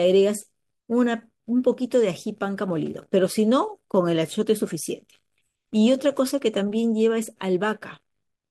agregas una, un poquito de ají panca molido, pero si no, con el achote es suficiente. Y otra cosa que también lleva es albahaca.